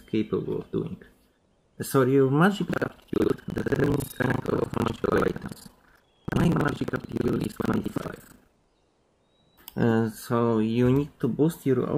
capable of doing. So your magic aptitude determines strength of magical items. My magic aptitude is 25. Uh, so you need to boost your